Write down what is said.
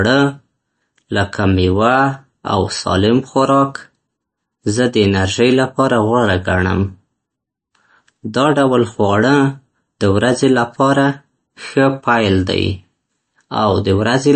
لکه میوه او سالم خوراک، زه د انرژی لپاره غوره ګڼم. دا ډول خواړه د ورځې لپاره ښه پیل دی او د ورځې